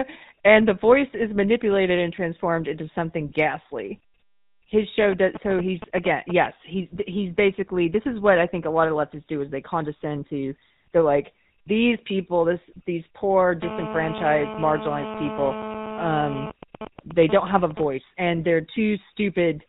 and the voice is manipulated and transformed into something ghastly his show does so he's again yes he's he's basically this is what i think a lot of leftists do is they condescend to they're like these people this these poor disenfranchised marginalized people um they don't have a voice and they're too stupid